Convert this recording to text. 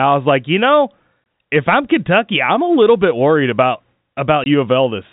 I was like, you know, if I'm Kentucky, I'm a little bit worried about about U of L this